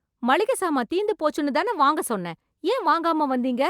மளிகை சாமான் தீர்ந்து போச்சுனு தானே வாங்க சொன்ன ஏன் வாங்காம வந்தீங்க?